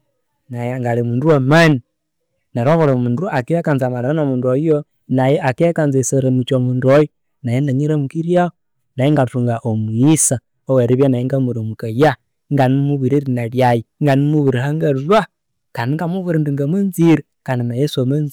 nayi ngali mundu wa mani neryo obuli mundu akibya akanzamalira no mundu oyo akibya akanza erisya muramukya omundu oyo, nayi inianyiramukiryamo nayi ingathunga omuyisa oweribya nayi iningamuramukaya inganerimumubwira erina lyayi ingane mumubwira ahangalhwa kandi ingamubwira indi ngamwanzire kandi na yesu amwanzire.